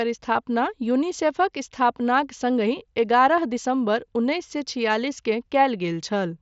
स्थापना, यूनिसेफक स्थापनाक सङ्गहि, एगारह दिसम्बर, उन्नैस सए छियालिसकेँ कयल गेल छल।